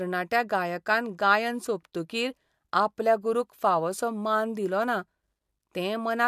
तरणाट्या गायकान गायन सोंपतकीर आपल्या गुरूक फावोसो मान दिलोना, तें मनाक